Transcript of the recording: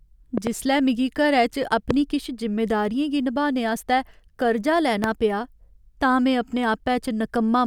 जिसलै मिगी घरै च अपनी किश जिम्मेदारियें गी नभाने आस्तै कर्जा लैना पेआ तां में अपने आपै च नकम्मा